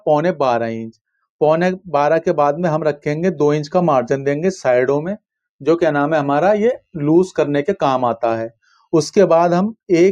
पौने बारह इंच पौने बारह के बाद में हम रखेंगे दो इंच का मार्जिन देंगे साइडों में जो क्या नाम है हमारा ये लूज करने के काम आता है उसके बाद हम